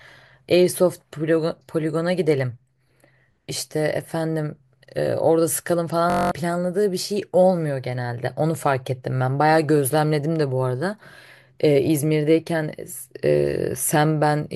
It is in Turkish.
Airsoft poligo- poligona gidelim işte efendim e, orada sıkalım falan planladığı bir şey olmuyor genelde. Onu fark ettim ben. Bayağı gözlemledim de bu arada. E, İzmir'deyken e, sen ben